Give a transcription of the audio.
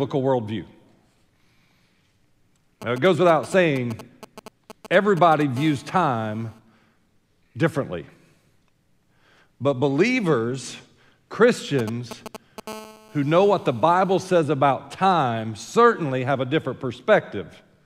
worldview. Now, it goes without saying, everybody views time differently. But believers, Christians who know what the Bible says about time certainly have a different perspective